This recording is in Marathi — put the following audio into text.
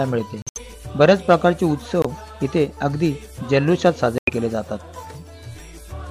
मिळते बऱ्याच प्रकारचे उत्सव इथे अगदी जल्लोषात साजरे केले जातात